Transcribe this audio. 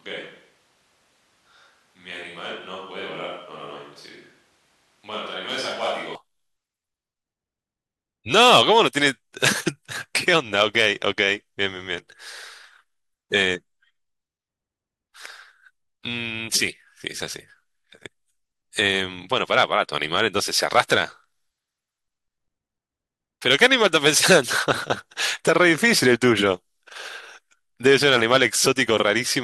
ok. Mi animal no puede volar. No, no, no, imposible. Bueno, tu animal es acuático. No, ¿cómo no tiene? ¿Qué onda? Ok, ok. Bien, bien, bien. Eh, mm, sí, sí, es así. Em, bueno, pará, pará, tu animal entonces se arrastra. ¿Pero qué animal estás pensando? Está re difícil el tuyo. Debe ser un animal exótico rarísimo.